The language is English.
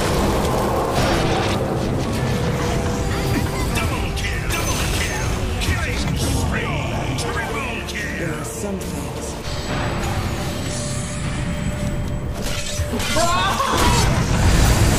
No shit.